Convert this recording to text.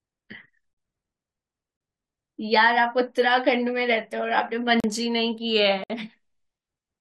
यार आप उत्तराखंड में रहते हो और आपने बंजी नहीं की है